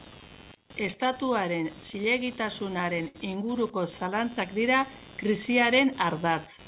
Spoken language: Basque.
Estatuaren zilegitasunaren inguruko zalantzak dira krisiaren ardatz.